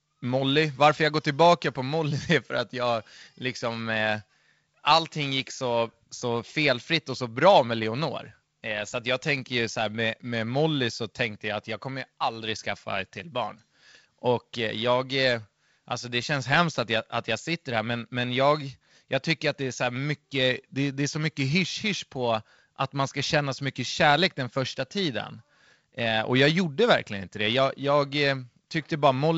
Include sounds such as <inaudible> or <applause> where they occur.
Molly. Varför jag går tillbaka på Molly <laughs> är för att jag liksom, eh, allting gick så, så felfritt och så bra med Leonor. Eh, så att jag tänker ju så här, med, med Molly så tänkte jag att jag kommer aldrig skaffa ett till barn. Och eh, jag, eh, alltså det känns hemskt att jag, att jag sitter här, men, men jag, jag tycker att det är så mycket, det, det är så mycket hysch-hysch på att man ska känna så mycket kärlek den första tiden. Eh, och jag gjorde verkligen inte det. Jag, jag eh, tyckte bara Molly